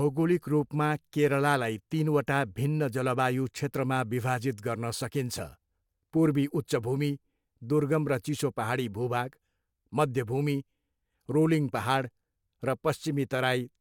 भौगोलिक रूपमा, केरलालाई तिनवटा भिन्न जलवायु क्षेत्रमा विभाजित गर्न सकिन्छ, पूर्वी उच्च भूमि, दुर्गम र चिसो पाहाडी भूभाग, मध्य भूमि, रोलिङ पाहाड र पश्चिमी तराई,